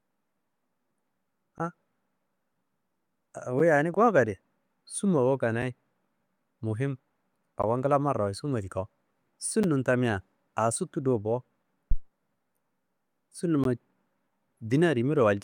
An wuyi ani gowukadi summa wukanayi muhim awo gila marawayit summadi ko, sumnum tamia a sutu do bo. Sunnuma dina rimiro